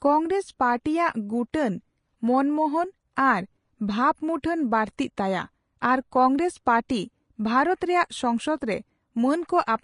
ᱠᱚᱝᱜᱨᱮᱥ ᱯᱟᱨᱴᱤᱭᱟᱜ ᱜᱩᱴᱟᱱ ᱢᱟᱹᱱᱢᱚᱦᱚᱛ ᱟᱨ ᱵᱷᱟᱵᱽᱢᱩᱴᱷᱟᱹᱱ ᱵᱟᱹᱲᱛᱤᱜ ᱛᱟᱭᱟ ᱟᱨ ᱠᱚᱝᱜᱨᱮᱥ ᱯᱟᱨᱴᱤ ᱵᱷᱟᱨᱚᱛ ᱨᱮᱭᱟᱜ ᱥᱚᱝᱥᱚᱫᱽ ᱨᱮ ᱢᱟᱹᱱ ᱠᱚ